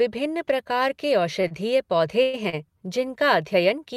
विभिन्न प्रकार के औषधीय पौधे हैं, जिनका अध्ययन